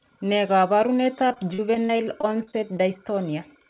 Ne kaabarunetap Juvenile onset dystonia?